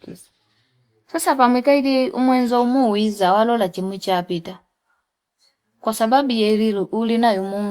kisi. Sasa pamikaidi umuenzo umu uiza, walola chimu ichi hapita. Kwa sababi yelilu ulinayu